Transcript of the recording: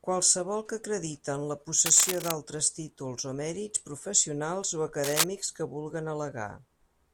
Qualssevol que acrediten la possessió d'altres títols o mèrits professionals o acadèmics que vulguen al·legar.